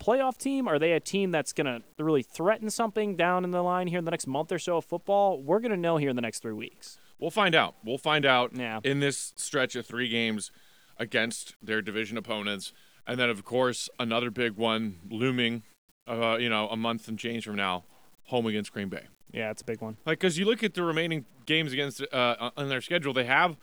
playoff team? Are they a team that's going to really threaten something down in the line here in the next month or so of football? We're going to know here in the next three weeks. We'll find out. We'll find out yeah. in this stretch of three games against their division opponents. And then, of course, another big one looming, uh, you know, a month and change from now, home against Green Bay. Yeah, it's a big one. Like, because you look at the remaining games against uh, on their schedule, they have